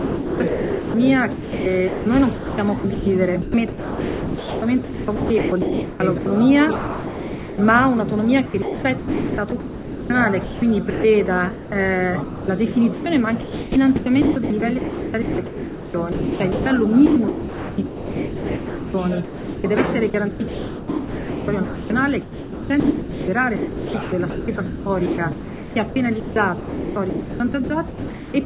è un progetto di autonomia che noi non possiamo condividere. Premetto, noi siamo assolutamente favorevoli all'autonomia, ma un'autonomia che rispetti il dettato costituzionale, che quindi preveda eh, la definizione ma anche il finanziamento dei livelli essenziali delle prestazioni, cioè il livello minimo di servizi e di prestazioni che deve essere garantito su tutto il territorio nazionale e che consente di superare il principio della spesa storica che ha penalizzato i territori più più svantaggiati e